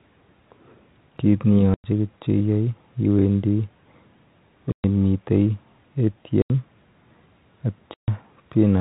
kit neyoche iyai kityok iwendi ole miten ATM ak itio ibenam